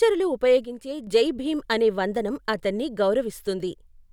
అనుచరులు ఉపయోగించే జై భీమ్ అనే వందనం అతన్ని గౌరవిస్తుంది.